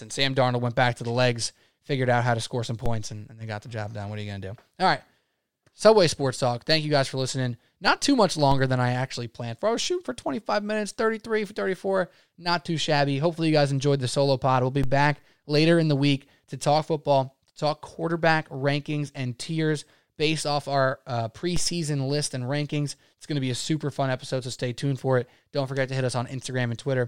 And Sam Darnold went back to the legs, figured out how to score some points, and, and they got the job done. What are you gonna do? All right, Subway Sports Talk. Thank you guys for listening. Not too much longer than I actually planned for. I was shooting for 25 minutes, 33 for 34. Not too shabby. Hopefully, you guys enjoyed the solo pod. We'll be back later in the week to talk football, to talk quarterback rankings and tiers based off our uh, preseason list and rankings. It's going to be a super fun episode, so stay tuned for it. Don't forget to hit us on Instagram and Twitter